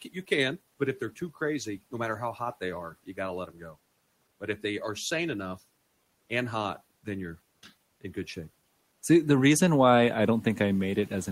you can, but if they're too crazy, no matter how hot they are, you got to let them go. But if they are sane enough and hot, then you're in good shape. See, the reason why I don't think I made it as an